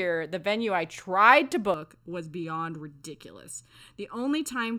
year the venue I tried to book was beyond ridiculous. The only time